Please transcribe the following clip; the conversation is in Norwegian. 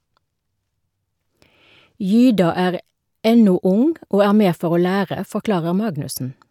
- Gyda er ennå ung og er med for å lære, forklarer Magnussen.